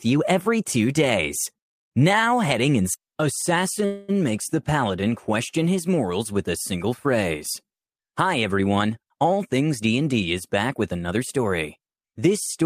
you every 2 days. Now heading in Assassin makes the paladin question his morals with a single phrase. Hi everyone, All Things D&D is back with another story. This story